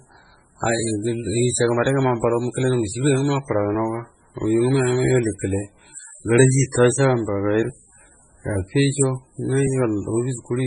aji ngwə yociago maday ga ma mbalau məkvəle maw ngucie huəro yamgwv ga ngwə you mu yəma yual yvkela garriji tasha baga ayrə affiyay co nguwə yuol offis kuri